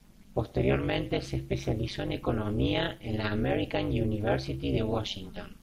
Posteriormente se especializó en economía en la American University de Washington.